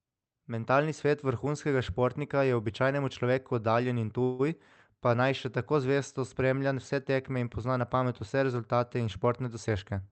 Mentalni svet vrhunskega športnika je običajnemu človeku oddaljen in tuj, pa naj še tako zvesto spremlja vse tekme in pozna na pamet vse rezultate in športne dosežke.